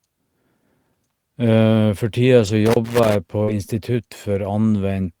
For tida så jobber jeg på institutt for anvendt